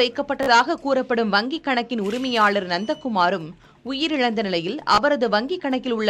வைக்கப்பட்டதாக கூறப்படும் வங்கிக் கணக்கின் உரிமையாளர் நந்தகுமாரும் உயிரிழந்த நிலையில் அவரது வங்கிக் கணக்கில் உள்ள